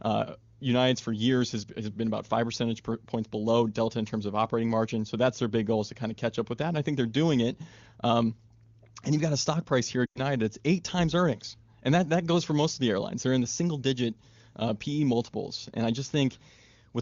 Uh, United's for years has, has been about five percentage points below Delta in terms of operating margin. So that's their big goal is to kind of catch up with that. And I think they're doing it. Um, and you've got a stock price here at United that's eight times earnings. And that, that goes for most of the airlines. They're in the single digit uh, PE multiples. And I just think with